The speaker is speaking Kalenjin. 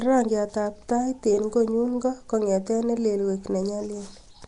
rangiat ab tait en konyun koo kong'eten nelel koik neny'alil